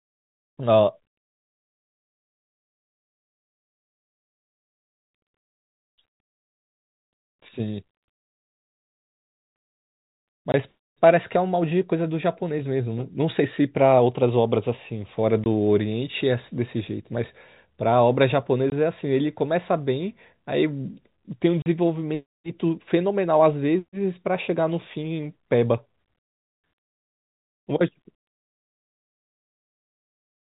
Ah, sim. Mas parece que é um mal de coisa do japonês mesmo. Não não sei se para outras obras assim, fora do Oriente, é desse jeito, mas para obras japonesas é assim: ele começa bem, aí tem um desenvolvimento fenomenal às vezes para chegar no fim peba.